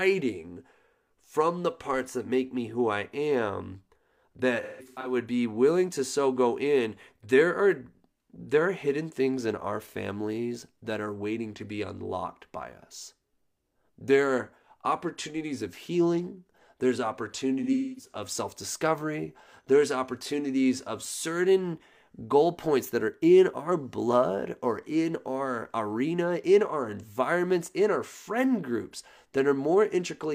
hiding from the parts that make me who I am. That if I would be willing to so go in, there are there are hidden things in our families that are waiting to be unlocked by us. There are opportunities of healing, there's opportunities of self discovery, there's opportunities of certain goal points that are in our blood or in our arena, in our environments, in our friend groups that are more intricately